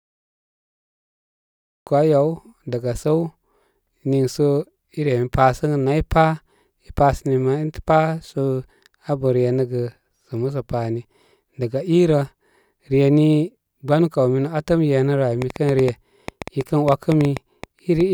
wa yaw, daga səw niisə ire mi pasəgə nay pá i pasimi nay pa sə an renəgə sə musə pa ani daga irə reni gbakawminu atəm yenəm ami mi kənre ikən ewakə mi i